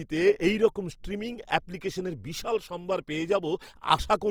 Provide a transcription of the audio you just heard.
টিভিতে এইরকম স্ট্রিমিং অ্যাপ্লিকেশনের বিশাল সম্ভার পেয়ে যাব আশা